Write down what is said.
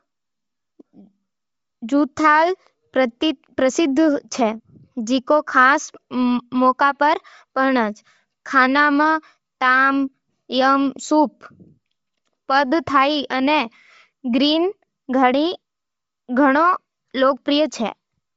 चुत थाई प्रसिद्ध होवे, जिको खास मौकावां पर पहरें। खाना में tom yum soup, pad Thai अने ग्रीन करी घणो लोकप्रिय छे।